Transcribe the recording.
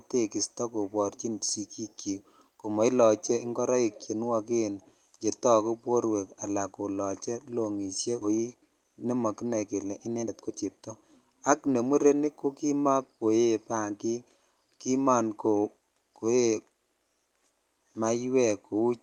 tekisto komoiloche ingorok che nuogen chetaku borwek ala koloche longishek kiptoik nemokinoe kele inended ko chebto ak ne murenik ko kimokoye bangik kinam koe maaiwek kou